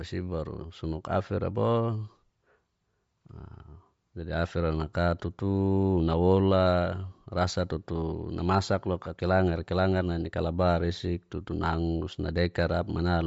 abis'i baru sunuka'fira bo, jadi a'fira naka tutu nawola rasa tutu namasak loka kelangar-kelangar nai'i kalabaresi tutunangrus nadekara mana